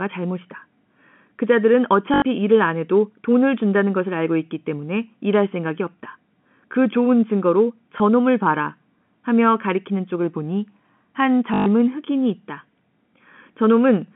잘못이다. 그 자들은 어차피 일을 안 해도 돈을 준다는 것을 알고 있기 때문에 일할 생각이 없다. 그 좋은 증거로 저놈을 봐라 하며 가리키는 쪽을 보니 한 젊은 흑인이 있다. 저놈은